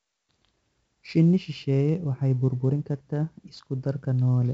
Shinni shisheeye waxay burburin kartaa isku-darka noole.